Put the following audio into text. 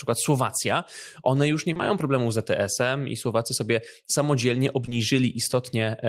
przykład Słowacja, one już nie mają problemu z ETS-em i Słowacy sobie samodzielnie obniżyli istotnie